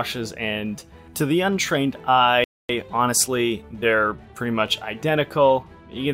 washes and to the untrained eye, honestly, they're pretty much identical. You can